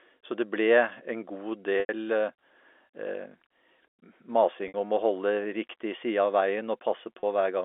Så det ble en god del masing om å holde riktig side av veien og passe på hver